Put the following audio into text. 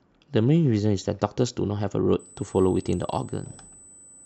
the main reason is that doctors do not have a route to follow within the organ